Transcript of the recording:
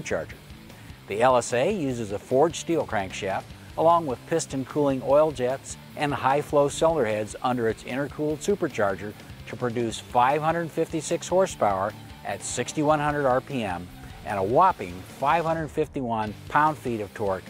supercharger. The LSA uses a forged steel crankshaft along with piston cooling oil jets and high-flow cylinder heads under its intercooled supercharger to produce 556 horsepower at 6,100 RPM and a whopping 551 pound-feet of torque